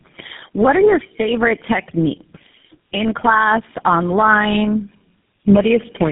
What are your favorite techniques in class, online? Muddiest point.